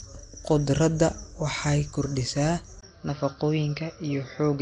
Khudradda waxay kordhisaa nafaqooyinka iyo xoogga